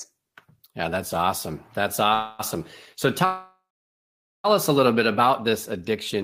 Yeah, that's awesome. That's awesome. So tell us a little bit about this addiction